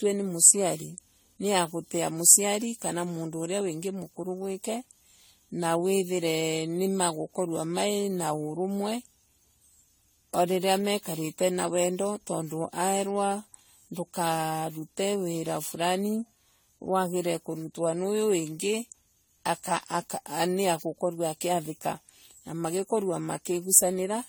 ni musiari kana mundu uria wingi mukuru gwike na nimagukerwa maina urumwe riria mekarite na wendo tondu erwa ndugate wira fulani. wagirire kurutwa ni uyu wingi niagukorwa akiathika na magikorwa makigusonira.